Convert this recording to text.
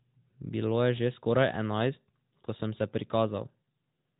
Bilo je že skoraj enajst, ko sem se prikazal.